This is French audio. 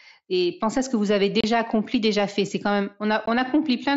et pensez à ce que vous avez déjà accompli, déjà fait. C'est quand même, on, a, on accomplit plein de